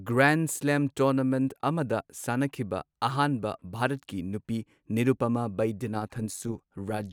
grand slam tournament ꯑꯃꯗ ꯁꯥꯟꯅꯈꯤꯕ ꯑꯍꯥꯟꯕ ꯚꯥꯔꯠꯀꯤ ꯅꯨꯄꯤ, ꯅꯤꯔꯨꯄꯃꯥ ꯕꯩꯗ꯭ꯌꯅꯥꯊꯟꯁꯨ ꯔꯥꯖ꯭ꯌ